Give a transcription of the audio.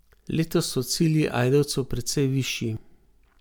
Letos so cilji Ajdovcev precej višji.